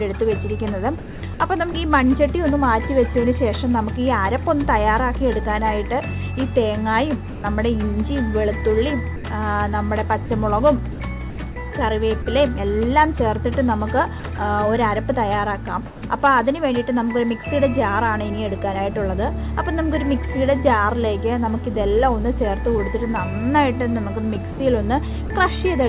എടുത്ത് വെച്ചിരിക്കുന്നത് അപ്പോൾ നമുക്ക് ഈ മൺചട്ടി ഒന്ന് മാറ്റി വെച്ചതിന് ശേഷം നമുക്ക് ഈ അരപ്പൊന്ന് തയ്യാറാക്കി എടുക്കാനായിട്ട് ഈ തേങ്ങായും നമ്മുടെ ഇഞ്ചിയും വെളുത്തുള്ളിയും നമ്മുടെ പച്ചമുളകും കറിവേപ്പിലയും എല്ലാം ചേർത്തിട്ട് നമുക്ക് ഒരു അരപ്പ് തയ്യാറാക്കാം അപ്പോൾ അതിന് വേണ്ടിയിട്ട് നമുക്കൊരു മിക്സിയുടെ ജാറാണ് ഇനി എടുക്കാനായിട്ടുള്ളത് അപ്പം നമുക്കൊരു മിക്സിയുടെ ജാറിലേക്ക് നമുക്കിതെല്ലാം ഒന്ന് ചേർത്ത് കൊടുത്തിട്ട് നന്നായിട്ട് നമുക്ക് മിക്സിയിലൊന്ന് ക്രഷ് ചെയ്തെടുത്താൽ